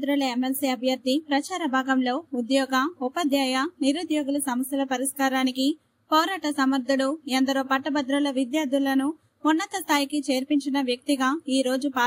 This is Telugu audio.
ఎమ్మెల్సీ అభ్యర్థి ప్రచార భాగంలో ఉద్యోగ ఉపాధ్యాయ నిరుద్యోగుల సమస్యల పరిష్కారానికి పోరాట సమర్థుడు ఎందరో పట్టభద్రుల విద్యార్థులను ఉన్నత స్థాయికి చేర్పించిన వ్యక్తిగా ఈ రోజు